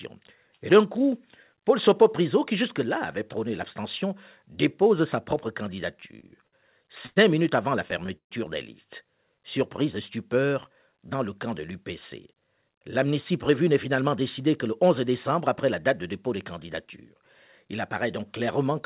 Et d'un coup, Paul Sopo Priso, qui jusque-là avait prôné l'abstention, dépose sa propre candidature cinq minutes avant la fermeture des listes. Surprise et stupeur dans le camp de l'UPC. L'amnistie prévue n'est finalement décidée que le 11 décembre après la date de dépôt des candidatures. Il apparaît donc clairement que